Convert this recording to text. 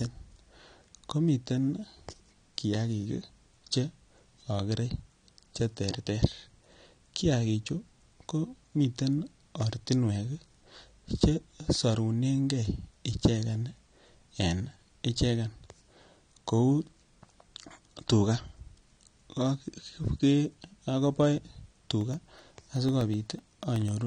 komiten kiagik Che agere Che terter kiagichu ko miten ortinwek Che sorunengei ichegen en ichegen kou tuga aboe tuga asikobit anyorune